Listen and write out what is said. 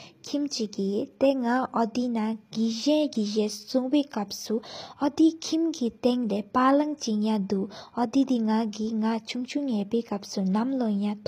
དེ་ཁེན་ཀིམ་ཅིག་ཡེ་ཐེ་ངག་ཨོ་དེ་ནང་། དེ་སོ་པའི་གག་སོ། ཨོ་དེ་ཁིམ་གི་ཐང་ལེ་པ་གང་ཅིག་ཡང་དུ། ཨོ་དེ་དི་ངག་ཆུང་ཆུང་ཡེ་པོ་གག་སུ། ནམ་ལོ་ཡང་ཐོག་མ་མེཡོ།